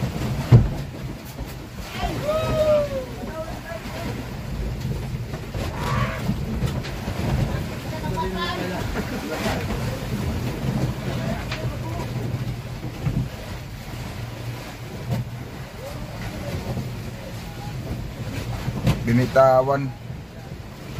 Thank you. binitawan